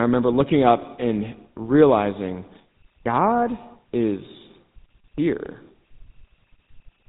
I remember looking up and realizing God is here.